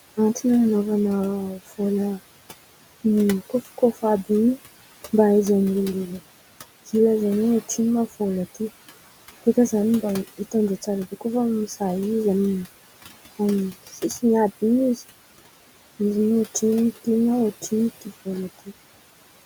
Antony anan̈aovan̈a vôla mikôfokôfo àby in̈y mba hahaizan̈a'olo gila zen̈y oe ohatrin̈o ma vôla ty beka zan̈y hitandreo tsara be kô fa mizaha izy ami-amy sisin̈y àby in̈y izy, izy ôtrin̈o na ôtrin̈o vôla ty.